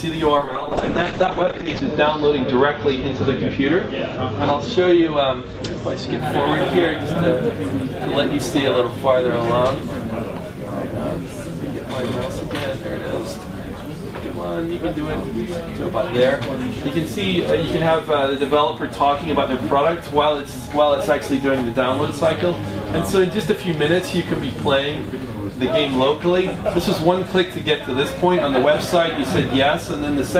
see the URL, and that, that web page is downloading directly into the computer. And I'll show you, um, if I skip forward here, just to, to let you see a little farther along. and you can do it to about there. You can see, uh, you can have uh, the developer talking about their product while it's while it's actually doing the download cycle. And so in just a few minutes, you could be playing the game locally. This is one click to get to this point. On the website, you said yes, and then the